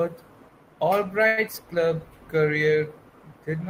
But Albright's club career did